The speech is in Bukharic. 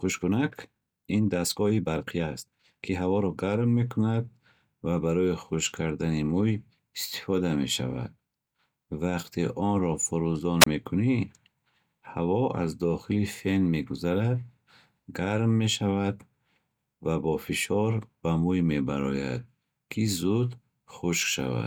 Мӯйхушккунак ин дастгоҳи барқӣ аст, ки ҳаворо гарм мекунад ва барои хушк кардани мӯй истифода мешавад. Вақте онро фурӯзон мекунӣ, ҳаво аз дохили фен мегузарад, гарм мешавад ва бо фишор ба мӯй мебарояд, ки зуд хушк шавад.